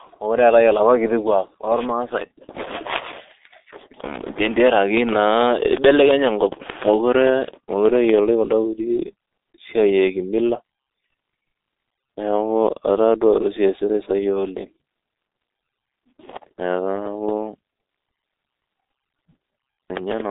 mekure eetae olapa kiti kuak lormasai, tenteraki naa ibelekenye enkop. Mokure eyioloi kunda kuti siai e kimila, neeku etaa duo arusi eesitai sai oleng. Neeku, ninye